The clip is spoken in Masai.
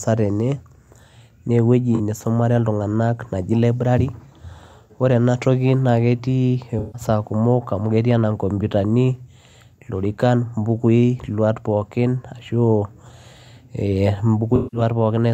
aasa tene naa ewueji nisumare iltung'anak naji library ore ena toki naa ketii imasaa kumok amu ketii enaa nkompyutani, ilorikan mbukuui iluaat pookin ashu ee mbukui iluaat pookin